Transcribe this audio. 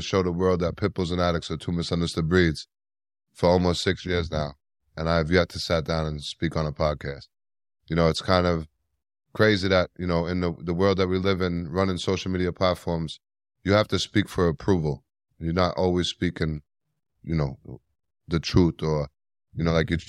show the world that pit bulls and addicts are two misunderstood breeds for almost six years mm-hmm. now, and I've yet to sat down and speak on a podcast. You know, it's kind of crazy that you know in the the world that we live in, running social media platforms, you have to speak for approval. You're not always speaking, you know, the truth or you know, like you,